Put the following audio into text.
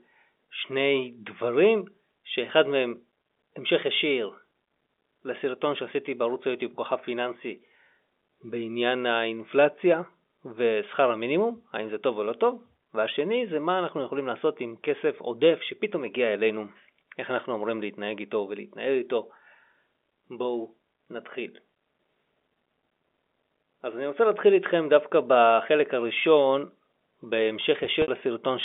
שני דברים, שאחד מהם המשך ישיר לסרטון שעשיתי בערוץ היוטיוב כוכב פיננסי בעניין האינפלציה ושכר המינימום, האם זה טוב או לא טוב, והשני זה מה אנחנו יכולים לעשות עם כסף עודף שפתאום הגיע אלינו איך אנחנו אמורים להתנהג איתו ולהתנהל איתו. בואו נתחיל. אז אני רוצה להתחיל איתכם דווקא בחלק הראשון, בהמשך ישיר לסרטון